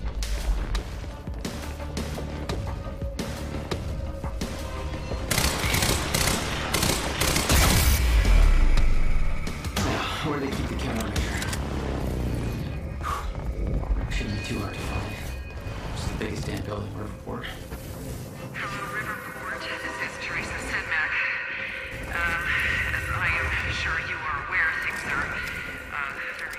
they keep the here. Shouldn't be too hard to find. It's the biggest damn building in Riverport.